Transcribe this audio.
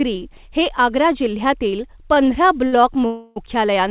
हे आग्रा जिल्ह्यातील पंधरा ब्लॉक मुख्यालयांपैकी